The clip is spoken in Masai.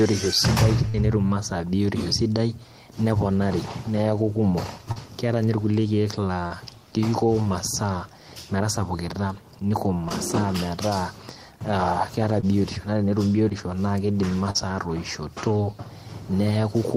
biotisho sidai, na enetum masaa biotisho sidai neponari neaku kumok, keatae nye rkulie kiek la kiko masaa metasapukita niko masaa meta keeta biotisho, ore enetum biotisho na kidim masaa atoishoto neakubkumok